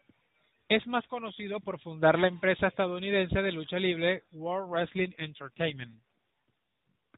Es más conocido por fundar la empresa estadounidense de lucha libre World Wrestling Entertainment.